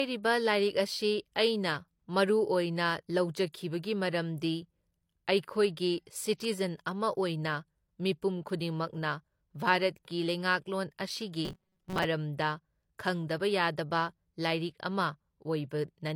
ꯍꯥꯏꯔꯤꯕ ꯂꯥꯏꯔꯤꯛ ꯑꯁꯤ ꯑꯩꯅ ꯃꯔꯨ ꯑꯣꯏꯅ ꯂꯧꯖꯈꯤꯕꯒꯤ ꯃꯔꯝꯗꯤ ꯑꯩꯈꯣꯏꯒꯤ ꯁꯤꯇꯤꯖꯟ ꯑꯃ ꯑꯣꯏꯅ ꯃꯤꯄꯨꯝ ꯈꯨꯗꯤꯡꯃꯛꯅ ꯚꯥꯔꯠꯀꯤ ꯂꯩꯉꯥꯛꯂꯣꯟ ꯑꯁꯤꯒꯤ ꯃꯔꯝꯗ ꯈꯪꯗꯕ ꯌꯥꯗꯕ ꯂꯥꯏꯔꯤꯛ ꯑꯃ ꯑꯣꯏꯕꯅꯅꯤ꯫